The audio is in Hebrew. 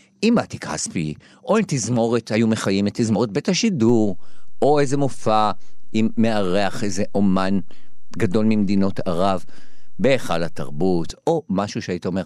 אם מתי כספי, או אם תזמורת, היו מחיים את תזמורת בית השידור, או איזה מופע אם מארח איזה אומן גדול ממדינות ערב, בהיכל התרבות, או משהו שהיית אומר,